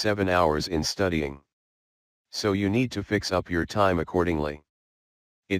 hours in studying. So you need to fix up your time accordingly. It